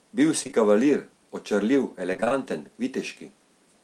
Bil si kavalir, očarljiv, eleganten, viteški.